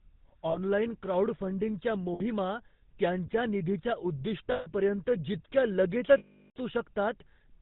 online क्राउडफंडिंगच्या मोहिमा त्यांच्या निधीच्या उद्दिष्टांपर्यंत जितक्या लगेचच शकतात